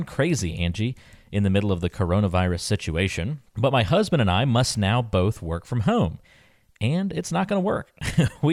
crazy, Angie, in the middle of the coronavirus situation, but my husband and I must now both work from home. And it's not going to work. we